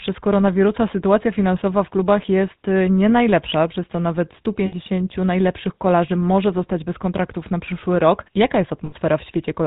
przez koronawirusa sytuacja finansowa w klubach jest y, nie najlepsza, przez co nawet 150 najlepszych kolarzy może zostać bez kontraktów na przyszły rok. Jaka jest atmosfera w świecie